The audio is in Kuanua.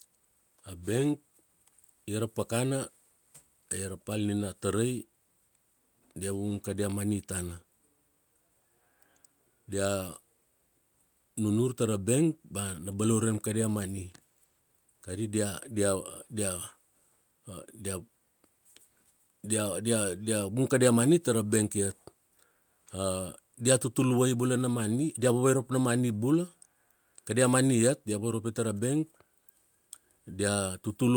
A bank, ia ra pakana, ia ra pal nina a tarai, dia vung kadia mani tana. Dia, nurnur tara bank ba na balaure nam kadia mani. Ari dia, dia, dia, dia, dia, nam, dia vung kadia mani tara bank iat. dia tutuluai bula na mani. Dia vavairop na mani bula. Kadia mani iat dia vairopia tara bank. Dia tutuluai